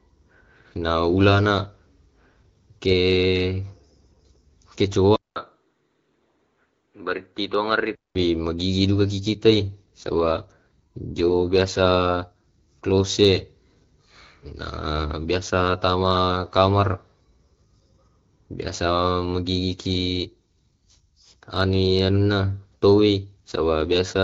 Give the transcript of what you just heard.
na ula na ke kecoa baritti tonganri tapi magigi tongan ki kitai saba jo biasa klose na biasa tama kamar biasa magigi ki ani ana toi saba biasa